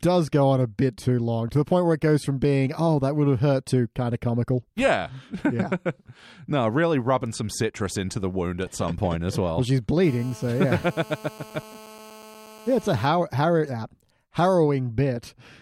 Does go on a bit too long to the point where it goes from being oh that would have hurt to kind of comical. Yeah, yeah. no, really rubbing some citrus into the wound at some point as well. well, she's bleeding, so yeah. yeah, it's a har- har- uh, harrowing bit.